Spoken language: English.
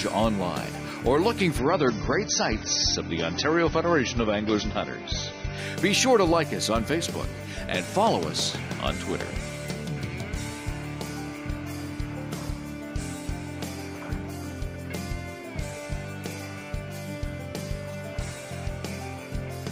online, or looking for other great sites of the Ontario Federation of Anglers and Hunters, be sure to like us on Facebook and follow us on Twitter.